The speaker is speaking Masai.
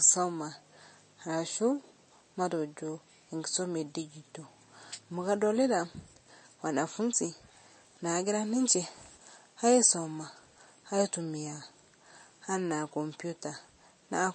enkisum arashumatejo enkisuma edijitol amu kadolita wanafunzi naagira ninche aisuma, aitumiya naa enkompita. Neaku